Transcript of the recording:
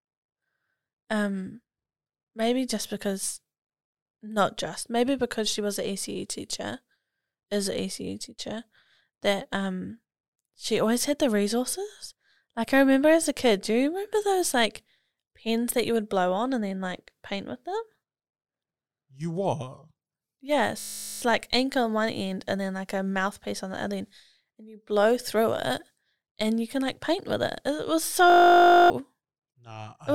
Um, maybe just because, not just maybe because she was an ECE teacher, is an ECE teacher, that um, she always had the resources. Like I remember as a kid, do you remember those like pens that you would blow on and then like paint with them? You are. Yeah, so like ink on one end and then like a mouthpiece on the other end, and you blow through it, and you can like paint with it. It was so Nah, it